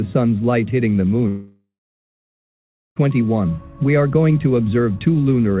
sun's light hitting the moon. 2021, we are going to observe two lunar